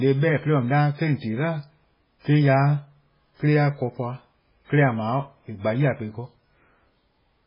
'beh-dih 'de :on 'da eh-: :on 'dhe 'dlu eh-: 'ya 'de 'kle-a ken po-eh,:yee' 'kle :a 'ble-a 'gbeh+ :a po-a ken-dih,